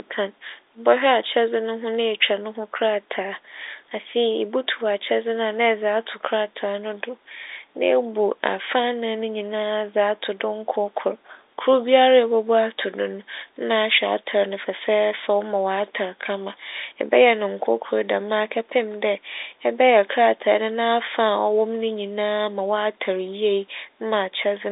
kan ebͻhwɛ akyɛdze no ho na etwa no ho krataa. Afei, ibutuw akyɛdze no a nna edze ato krataa no do na ebu afa anan no nyinaa dze ato do nkorkor. Kor biara a ibobu ato do no nna ahwɛ atar no fɛfɛɛfɛ ma ͻatar kama. ɛyɛ no nkorkor dɛmara kɛpem dɛ ebɛyɛ krataa no n'afa a ͻwͻ mu nyinaa ma ͻatar yie nna akyɛdze